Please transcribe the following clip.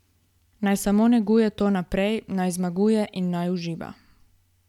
Naj samo neguje to naprej, naj zmaguje in naj uživa.